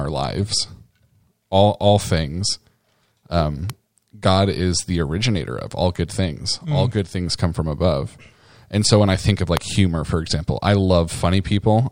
our lives, all all things, um, God is the originator of all good things. Mm. All good things come from above. And so when I think of like humor, for example, I love funny people.